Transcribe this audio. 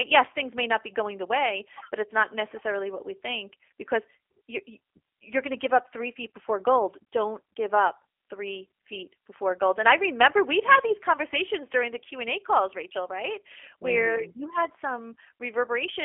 yes things may not be going the way but it's not necessarily what we think because you, you you're going to give up three feet before gold don't give up three feet before gold and i remember we've had these conversations during the q&a calls rachael right where mm-hmm. you had some reverberations